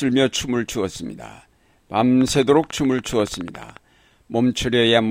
휩쓸며 춤을 추었습니다. 밤새도록 춤을 추었습니다. 멈추려야